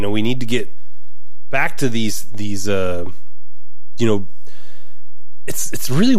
know, we need to get back to these, these, uh, you know, it's it's really